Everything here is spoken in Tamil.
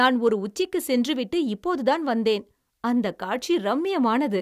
நான் ஒரு உச்சிக்குச் சென்று விட்டு இப்போதுதான் வந்தேன்! அந்தக் காட்சி ரம்மியமானது!